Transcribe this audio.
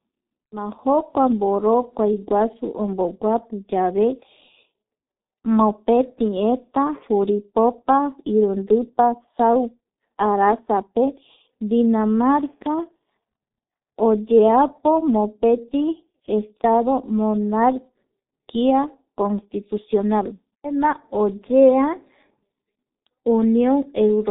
jaema jokua mborookuai guasu omboguapiyave mopeti eta juripopa irundipa sau arasapa Dinamarca oyeapo mopeti Estado monarquia Constitucional jaema oyea Union